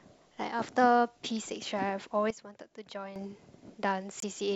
like after P six right I've always wanted to join dance c_c_a